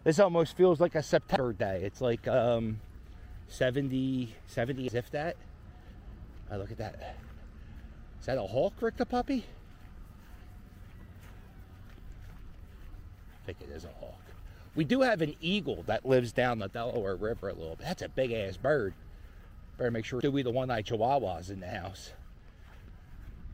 this almost feels like a September day. It's like um, 70, 78 if that. I ah, look at that. Is that a hawk, Rick the Puppy? I think it is a hawk. We do have an eagle that lives down the Delaware River a little bit. That's a big ass bird. Better make sure Stewie, the one-eyed chihuahua, is in the house.